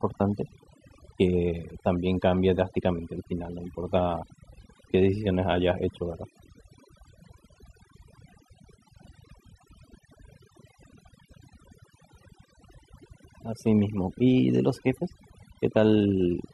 importante que también cambia drásticamente el final, no importa qué decisiones hayas hecho, ¿verdad? Así mismo. ¿Y de los jefes? ¿Qué tal,